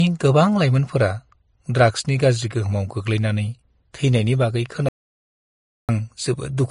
गोबां लायमोनफोरा ड्राग्सनि गाज्रि गोहोमाव गोग्लैनायनै थैनायनि बागै आं जोबोद